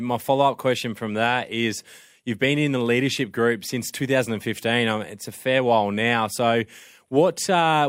my follow up question from that is you've been in the leadership group since 2015. Um, it's a fair while now. So, what, uh,